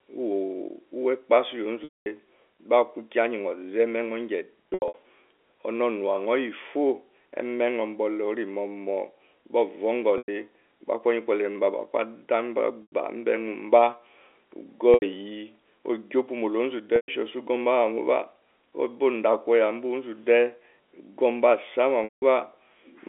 Uwu ekpasu iyeonzule gba aku kiya ngi nyozo emenenyo mgi nyozo emene nyo mgi edour on umuwanyo iyi fo ememe nyo orimomu gba uvongou lé gbá kanyi kole mba bá akú adakogba mbe nyomba ugou iyi ogi opoumola onzu de gbá osalemubá ubouda koya mbá onzu de mób`